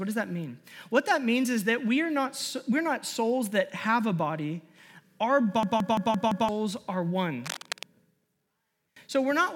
What does that mean? What that means is that we are not we're not souls that have a body. Our bodies souls are one. So we're not